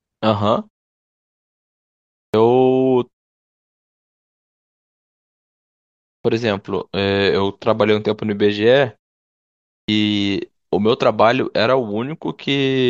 Aham. Eu, por exemplo, é, eu trabalhei um tempo no IBGE e e o meu trabalho era o único que